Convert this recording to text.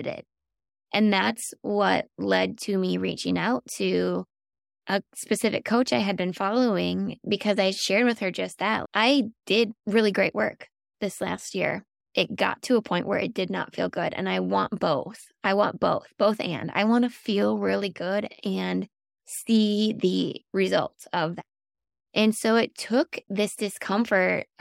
it. And that's what led to me reaching out to a specific coach I had been following because I shared with her just that. I did really great work this last year it got to a point where it did not feel good. And I want both. I want both, both and I want to feel really good and see the results of that. And so it took this discomfort